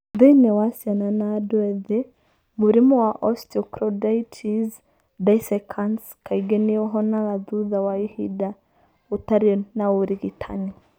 Thĩinĩ wa ciana na andũ ethĩ, mũrimũ wa osteochondritis dissecans kaingĩ nĩ ũhonaga thutha wa ihinda ũtarĩ na ũrigitani.